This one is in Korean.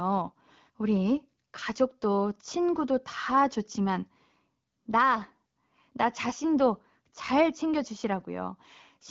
거죠. 우리 가족도 친구도 다 좋지만 나, 나 자신도 잘 챙겨주시라고요.